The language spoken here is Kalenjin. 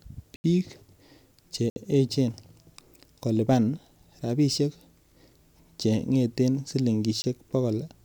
biik che echen kolipan rapisiek cheng'eten silingisiek bogol